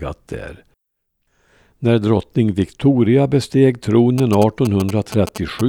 legat där. När drottning Victoria besteg tronen 1837